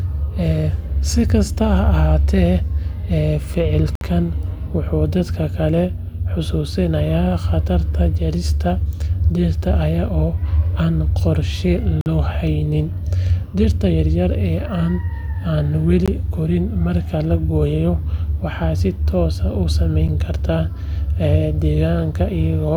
Si kastaba ha ahaatee, ficilkan wuxuu dadka kale xasuusinayaa khatarta jarista dhirta iyada oo aan qorshe loo lahayn. Dhirta yaryar ee aan weli korin marka la gooyo waxay si toos ah u saameyn kartaa deegaanka iyadoo